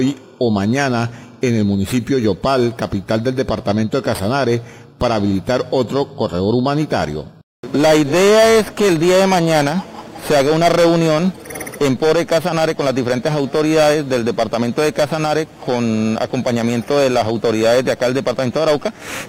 hoy o mañana en el municipio Yopal, capital del departamento de Casanare, para habilitar otro corredor humanitario. La idea es que el día de mañana se haga una reunión en Pobre Casanare con las diferentes autoridades del departamento de Casanare con acompañamiento de las autoridades de acá del departamento de Arauca